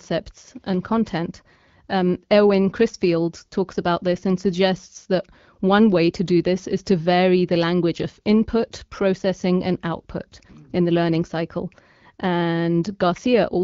concepts and content. Um, Eowyn Crisfield talks about this and suggests that one way to do this is to vary the language of input, processing, and output in the learning cycle. And Garcia